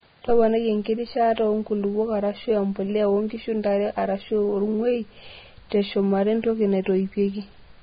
Toponai enkirishaata nkulupuok arashu empulia oo nkishu, ntare arashu ngurwei teshumata entoki naitoipieki